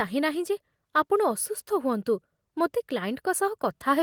ଚାହେଁ ନାହିଁ ଯେ ଆପଣ ଅସୁସ୍ଥ ହୁଅନ୍ତୁ। ମୋତେ କ୍ଲାଏଣ୍ଟଙ୍କ ସହ କଥା